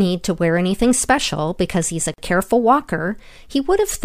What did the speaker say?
need to wear anything special because he's a careful walker, he would have